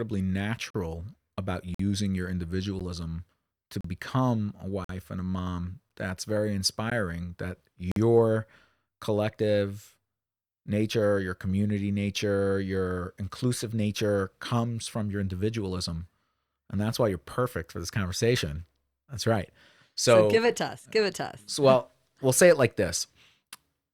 natural about using your individualism to become a wife and a mom that's very inspiring that your collective nature, your community nature, your inclusive nature comes from your individualism. And that's why you're perfect for this conversation. That's right. So, so give it to us. Give it to us. So well, we'll say it like this.